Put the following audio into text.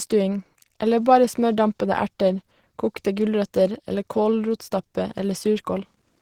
ertestuing - eller bare smørdampede erter, kokte gulrøtter eller kålrotstappe eller surkål?